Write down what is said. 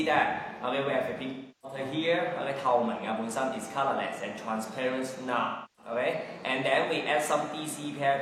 that okay, we have a bit here. Okay, 透明嘅本身 is colorless and transparent now. Okay, and then we add some DC therapy